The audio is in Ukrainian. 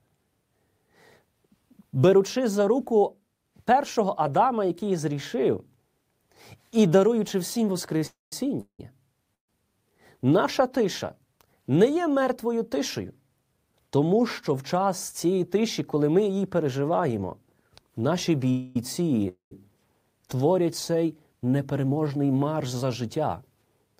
беручи за руку першого Адама, який зрішив, і даруючи всім Воскресіння, наша тиша не є мертвою тишею, тому що в час цієї тиші, коли ми її переживаємо, наші бійці творять цей непереможний марш за життя.